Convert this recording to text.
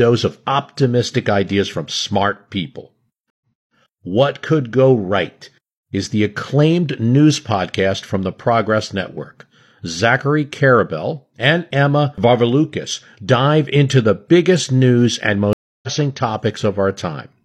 dose of optimistic ideas from smart people. What could go right? is the acclaimed news podcast from the Progress Network. Zachary Karabell and Emma Varvaloucas dive into the biggest news and most pressing topics of our time,